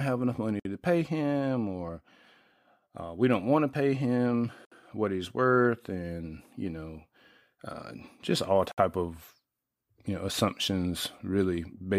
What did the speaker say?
have enough money to pay him, or uh, we don't want to pay him what he's worth, and you know, uh, just all type of you know assumptions really based